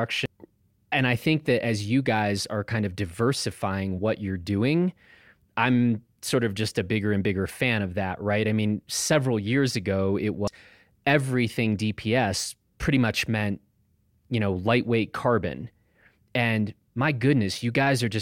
constructions, and I think that as you guys are kind of diversifying what you're doing, I'm sort of just a bigger and bigger fan of that, right? I mean, several years ago it was everything DPS pretty much meant, you know, lightweight carbon. And my goodness, you guys are just